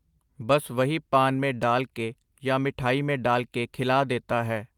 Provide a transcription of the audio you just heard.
ਬਸ ਵਹੀ ਪਾਨ ਮੇਂ ਡਾਲ ਕੇ ਯਾ ਮਿਠਾਈ ਮੇਂ ਡਾਲ ਕੇ ਖਿਲਾ ਦੇਤਾ ਹੈ.